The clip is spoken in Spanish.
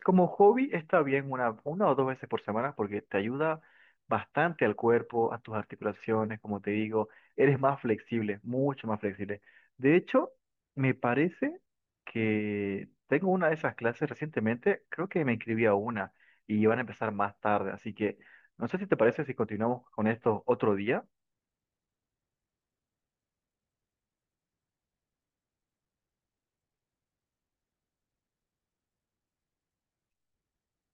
como hobby, está bien una, una o dos veces por semana porque te ayuda bastante al cuerpo, a tus articulaciones, como te digo, eres más flexible, mucho más flexible. De hecho, me parece que tengo una de esas clases recientemente, creo que me inscribí a una y van a empezar más tarde, así que no sé si te parece si continuamos con esto otro día.